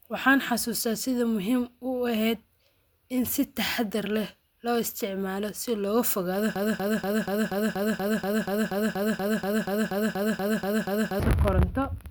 Waxaan xasuusta sidha muhiim ueheed in si taxadhar ah loo isticmala loo isticmala si looga fogaadha koronto